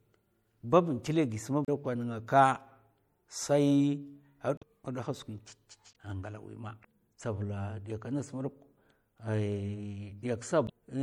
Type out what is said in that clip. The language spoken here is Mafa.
bab in tlè gisa mab dauk a nga ka, sa a daha skwina tich tich a ngalawi ma stavul diyaka ngas madauk diyak sa